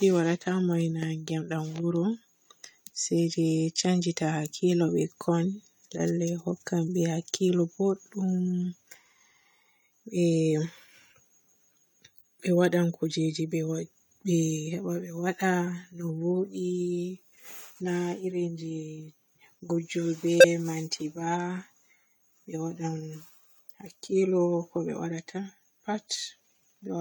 vi waarata mo e naage e dam gollɗum, se be caanjita hakkilo bikkon. Lallay hokkan be hakkilo bodɗum be be waadan kujeji be heba be waada no voodi na irin je gojju, be manti ba be waada hakkilo ko be waadata pat be